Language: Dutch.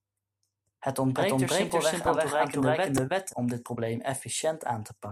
Het ontbreekt er simpelweg aan toereikende wetten om dit probleem efficiënt aan te